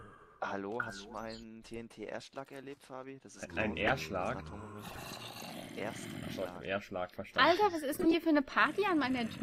Hallo, hast du schon mal einen TNT-Erschlag erlebt, Fabi? Das ist ein Erschlag. Erstschlag. Erschlag, verstanden. Alter, was ist denn hier für eine Party an meiner